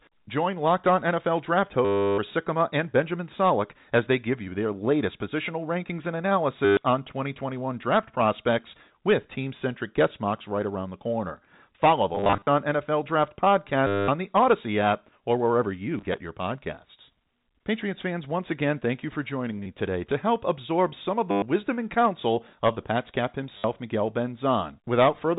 Join Locked On NFL draft host Trevor Sikkema and Benjamin Solak as they give you their latest positional rankings and analysis on 2021 draft prospects with team centric guest mocks right around the corner. Follow the Locked On NFL Draft podcast on the Odyssey app or wherever you get your podcasts. Patriots fans, once again, thank you for joining me today to help absorb some of the wisdom and counsel of the Pats cap himself, Miguel Benzan. Without further